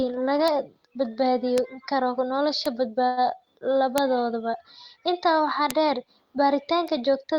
lagu badbaadin karo nolosha labadooda. Intaa waxaa dheer, baaritaanka joogtada